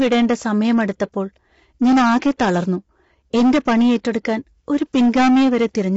വിടേണ്ട സമയം അടുത്തപ്പോൾ ഞാൻ ആകെ തളർന്നു. എൻ്റെ പണി ഏറ്റെടുക്കാൻ ഒരു പിൻഗാമിയെ വരെ